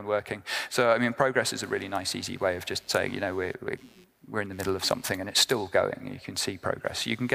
on working? So, I mean, progress is a really nice, easy way of just saying, you know, we're, we're, in the middle of something and it's still going. You can see progress. You can